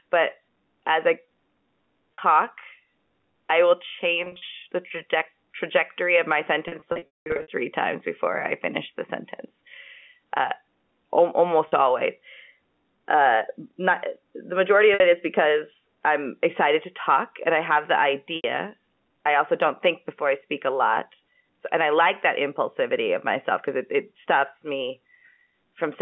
But as I talk, I will change the trajectory of my sentence like two or three times before I finish the sentence. Uh, o- almost always. Uh, not the majority of it is because I'm excited to talk and I have the idea. I also don't think before I speak a lot. So, and I like that impulsivity of myself because it, it stops me from